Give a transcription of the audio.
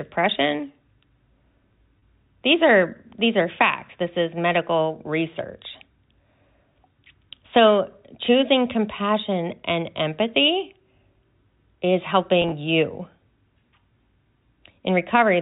depression. These are these are facts. This is medical research. So, choosing compassion and empathy is helping you. In recovery,